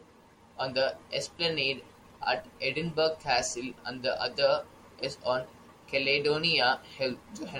On the esplanade at Edinburgh Castle and the other is on Caledonia Hill,